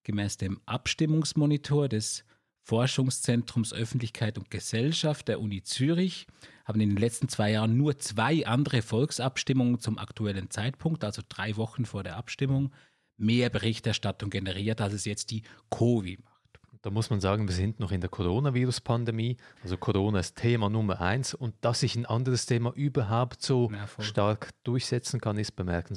gemäß dem Abstimmungsmonitor des Forschungszentrums Öffentlichkeit und Gesellschaft der Uni Zürich haben in den letzten zwei Jahren nur zwei andere Volksabstimmungen zum aktuellen Zeitpunkt, also drei Wochen vor der Abstimmung, mehr Berichterstattung generiert, als es jetzt die Covid da muss man sagen, wir sind noch in der Coronavirus-Pandemie. Also Corona ist Thema Nummer eins und dass sich ein anderes Thema überhaupt so stark durchsetzen kann, ist bemerkenswert.